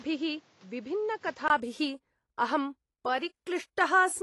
विभिन्नकथाभिः अहं परिक्लिष्टः अस्मि।